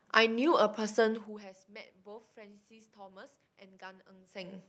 i knew a person who has met both Francis Thomas and Gan Eng Seng